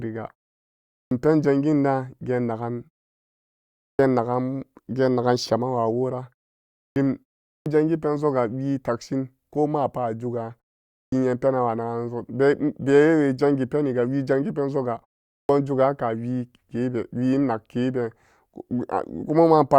dim penjangin daan geen nagan, geen nagan, geen nagan, sheman wa wora dim enjangi pensoga wii takshin komapa azugaan we nyen penanwa naga nanso bewewe jangi peniga we jangi pensoga goon jugakawi kebe wi enak kebe momanpat